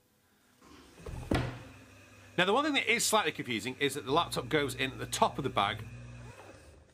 Now the one thing that is slightly confusing is that the laptop goes in at the top of the bag,